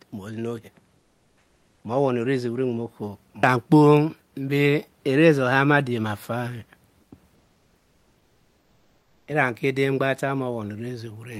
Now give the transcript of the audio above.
mohe mowon orezi wuri nwo mosino okhok. Ham kpong bii erezi ohama adema affah e. ira nke eden mgbaha chi ba ana won erezi wurii